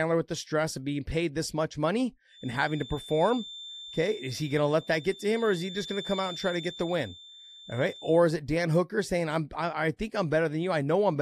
with the stress of being paid this much money and having to perform. Okay. Is he going to let that get to him or is he just going to come out and try to get the win? All right. Or is it Dan Hooker saying, I'm, I, I think I'm better than you. I know I'm